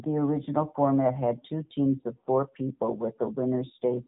The original format had two teams of four people with a winner-stays-on